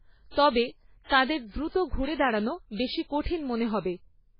তবে, তাঁদের দ্রুত ঘুরে দাঁড়ানো বেশি কঠিন মনে হবে।